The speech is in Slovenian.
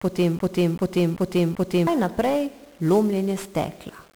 Potem naprej, lomljenje stekla.